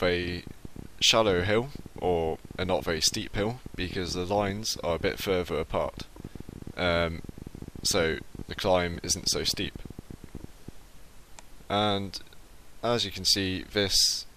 a shallow hill or a not very steep hill because the lines are a bit further apart um, so the climb isn't so steep and as you can see this